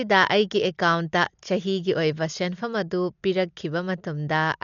ꯑꯩꯒꯤ ꯑꯦꯀꯥꯎꯟꯠꯇ ꯆꯍꯤꯒꯤ ꯑꯣꯏꯕ ꯁꯦꯟꯐꯝ ꯑꯗꯨ ꯄꯤꯔꯛꯈꯤꯕ ꯃꯇꯝꯗ